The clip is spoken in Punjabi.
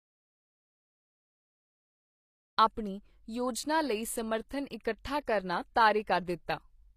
ਆਪਣੀ ਯੋਜਨਾ ਲਈ ਸਮਰਥਨ ਇਕੱਠਾ ਕਰਨਾ ਤਾਰੇ ਕਰ ਦਿੱਤਾ।